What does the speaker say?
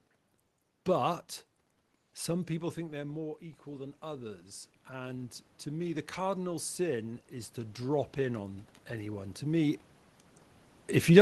but some people think they're more equal than others. And to me, the cardinal sin is to drop in on anyone. To me, if you